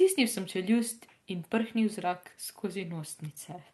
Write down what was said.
Stisnil sem čeljust in prhnil zrak skozi nosnice.